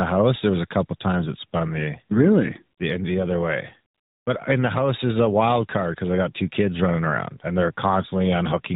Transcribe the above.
the house, there was a couple times it spun the really the the other way. But in the house is a wild card because I got two kids running around and they're constantly unhooking